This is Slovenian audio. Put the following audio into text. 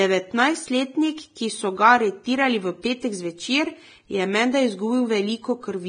Devetnajstletnik, ki so ga aretirali v petek zvečer, je menda izgubil veliko krvi.